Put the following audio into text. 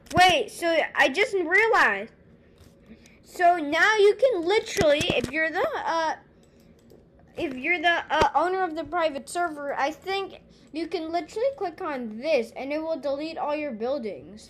Wait, so I just realized so now you can literally, if you're the uh, if you're the uh, owner of the private server, I think you can literally click on this and it will delete all your buildings.